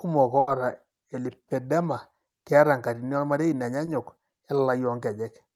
kumok oata elipedema keeta enkatini ormarei nanyaanyuk elalai oonkejek.